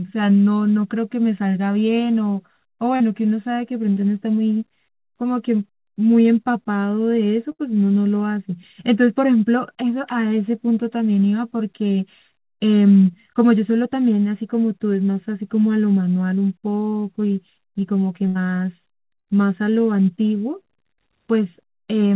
o sea, no, no creo que me salga bien, o, o bueno, que uno sabe que de pronto no está muy, como que muy empapado de eso, pues uno no lo hace. Entonces, por ejemplo, eso a ese punto también iba porque em, como yo solo también, así como tú, es más así como a lo manual un poco y, y como que más, más a lo antiguo pues eh,